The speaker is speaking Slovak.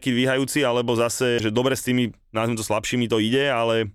taký vyhajúci, alebo zase, že dobre s tými, nazvime to slabšími to ide, ale